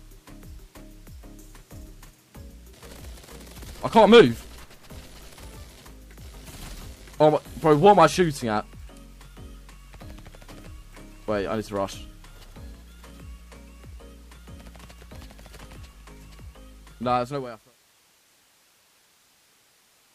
I can't move. Oh my, bro, what am I shooting at? Wait, I need to rush. Nah, there's no way I throw.